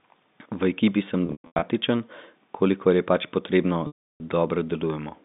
V ekipi sem demokratičen, kolikor je pač potrebno, dobro delujemo.